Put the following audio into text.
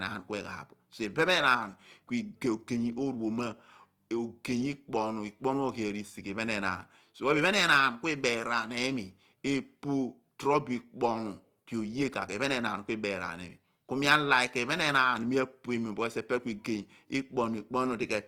enaan ku igey ooroma, ogey ikpo ohnu, ikpo ohnu ogho arisigh so iphen enaan ku ibaarun umi epu torobo ikpu ohnu ipe oye ka iphen enaan ku ibearaan limi ku mi a´like iphen enaan mi apuemiom because ipe ku igey ikpo ohnu, ikpo ohnu di ke